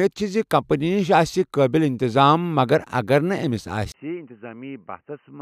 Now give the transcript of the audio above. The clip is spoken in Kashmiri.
چھِ زِ کمپنی نِش آسہِ قٲبِل انتظام مگر اگر نہٕ أمِس آسہَِ، انتظامی بحژ حصس